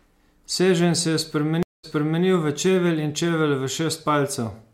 Seženj se je spremenil v čevelj in čevelj v šest palcev.